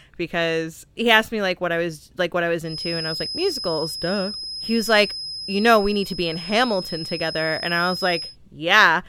because he asked me like what I was like what I was into and I was like musicals, duh. He was like, "You know, we need to be in Hamilton together." And I was like, "Yeah."